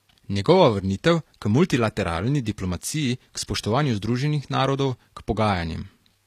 Njegova vrnitev k multilateralni diplomaciji, k spoštovanju Združenih narodov, k pogajanjem ...